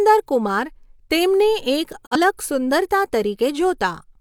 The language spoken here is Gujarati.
કુમાર તેમને એક અલગ સુંદરતા તરીકે જોતા.